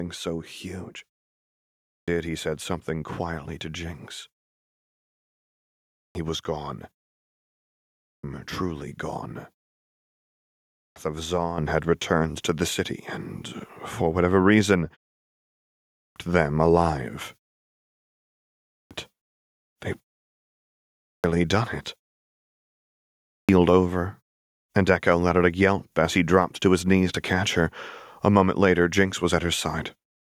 so huge, did, he said something quietly to Jinx. he was gone. time, truly gone. of Zaun had returned to the city, and, for whatever reason, left them alive. it. They, really done it. keeled over, and Ekko let out a yelp as he dropped to his knees to catch her. A moment later, Jinx was at her side.